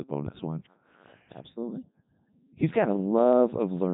a bonus one. Absolutely. He's got a love of learning